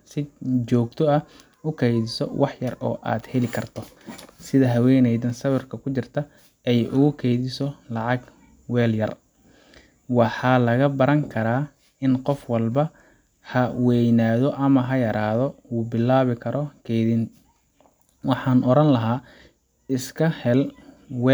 si joogto ah u kaydiso wax yar oo aad heli karto. Sida haweeneydan sawirka ku jirta ay ugu keydinayso lacag weel yar, waxaa laga baran karaa in qof walba ha weynaado ama ha yaraado uu bilaabi karo keydin. Waxaan oran lahaa: Iska hel